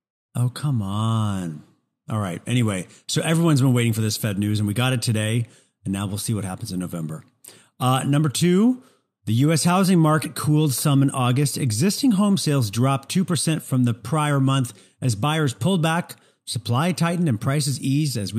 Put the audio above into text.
Oh come on! All right. Anyway, so everyone's been waiting for this Fed news, and we got it today, and now we'll see what happens in November. Uh, number two, the U.S. housing market cooled some in August. Existing home sales dropped two percent from the prior month as buyers pulled back Supply tightened and prices eased, as we've